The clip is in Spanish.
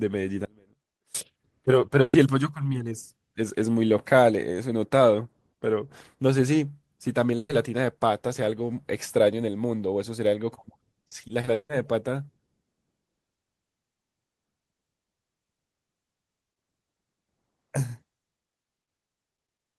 de Medellín Pero, pero sí, el pollo con miel es, es, es muy local, eh, eso he notado, pero no sé si, si también la gelatina de pata sea algo extraño en el mundo o eso sería algo como, sí, la gelatina de pata,